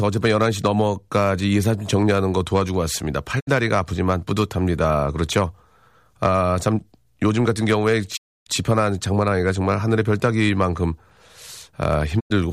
어젯밤 11시 넘어까지 이사 좀 정리하는 거 도와주고 왔습니다. 팔다리가 아프지만 뿌듯합니다. 그렇죠? 아, 참, 요즘 같은 경우에 집, 집 하나 장만하기가 정말 하늘의 별 따기만큼 아, 힘들고,